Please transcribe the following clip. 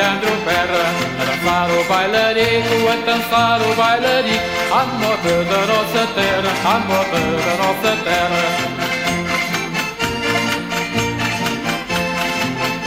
calhando perra A dançar o bailarino, a é dançar o bailarino A moda da nossa terra, a moda da nossa terra